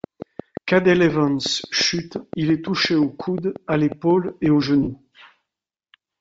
Cadel Evans chute, il est touché au coude, à l’épaule et au genou.